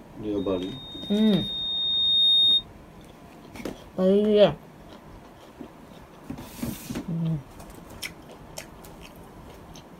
nhiều body. Mm. Body. Yeah. Mm.